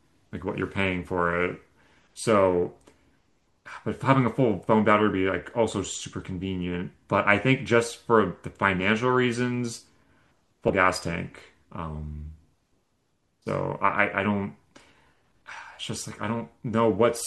like what you're paying for it. So, but having a full phone battery would be like also super convenient. But I think just for the financial reasons, full gas tank. Um, so I, I I don't. It's just like I don't know what